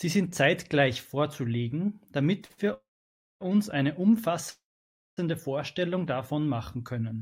Sie sind zeitgleich vorzulegen, damit wir uns eine umfassende Vorstellung davon machen können.